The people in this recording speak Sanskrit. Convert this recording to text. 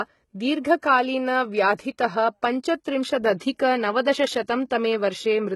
दीर्घकालीनव्याधितः पञ्चत्रिंशदधिक नवदशशतं तमे वर्षे